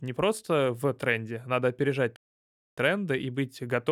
не просто в тренде, надо опережать тренды и быть готовым